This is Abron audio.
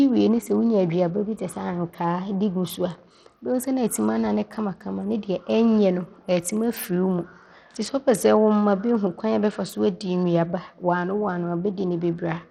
wie ne sɛ wonya aduaba bi te sɛ ankaa di gu so a, wobɛhu sɛ ne aatim anane kamakama ne deɛ ɔnyɛ no, aatim afiri wo mu nti sɛ wopɛ sɛ wo mma bɛhu kwan a bɛbɛfa so adi nnuaba waanowaano anaa bɛdi ne bebree a,